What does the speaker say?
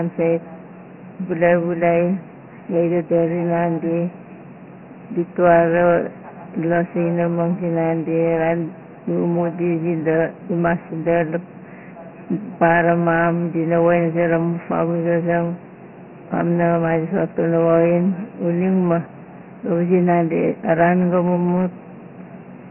sait bulai, bulai gai dodor zinandi ditwra losing amang finalik a ran di mumut di zindaxa dimas zindaxa la para mam dina woxin a zera mu famuzazing mam nanga madi soxot kana woxin xuning ma ga vaze nandi a ran ga mumut